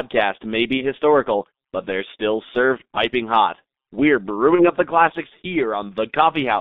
podcast may be historical, but they're still served piping hot. We're brewing up the classics here on the Coffeehouse